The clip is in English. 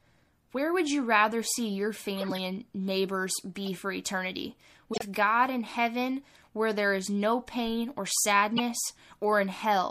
Where would you rather see your family and neighbors be for eternity? With God in heaven, where there is no pain or sadness, or in hell,